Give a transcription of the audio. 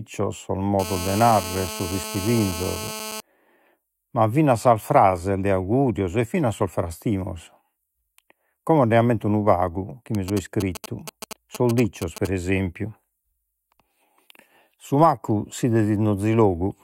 dicios, sos modos de narrere, sos ma fina sas frases de augurios, e fina sos frastimos. Como nde ammento unu pagu chi mi so iscrittu. Sos dicios, pro esempiu. Su maccu s'idet in d'onzi logu,